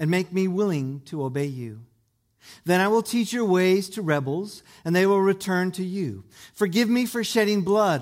and make me willing to obey you. Then I will teach your ways to rebels, and they will return to you. Forgive me for shedding blood,